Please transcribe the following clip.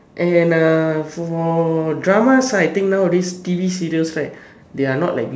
and uh for dramas right I think nowadays T_V serial right they are not like